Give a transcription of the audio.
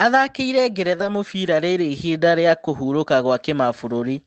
Athakĩire Ngeretha mũbira rĩrĩ-ihĩndĩ rĩa kũhurũka gũa-kĩmabũrũri.